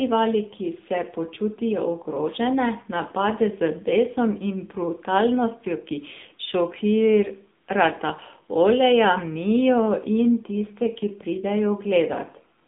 živali, ki se počutijo ogrožene, napade, z besom in brutalnostjo, ki šokirata Oleja, Mio in tiste, ki pridejo gledat.